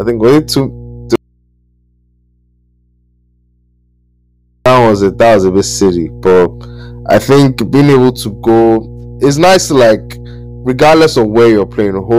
I think were they two the that was it. That was a bit silly. But I think being able to go it's nice to like regardless of where you're playing, home,